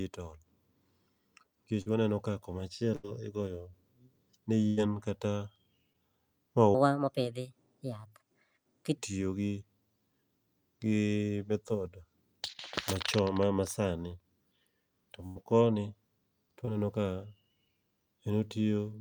digital. Kech waneno ka koma chielo igoyo ne yien kata maua mopidhi yath, kitiyo gi method ma cho ma sani. To makoni to waneno ka en otiyo